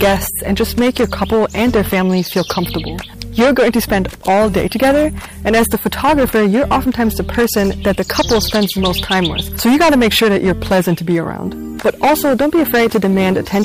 guests, and just make your couple and their family feel comfortable. You're going to spend all day together, and as the photographer, you're oftentimes the person that the couple spends the most time with. So you gotta make sure that you're pleasant to be around but also don't be afraid to demand attention